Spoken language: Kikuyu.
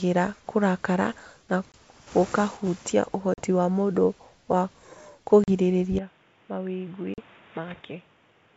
kũrakara na gũkahutia ũhoti wa mũndũ wa kũgirĩrĩria mawĩgwi make.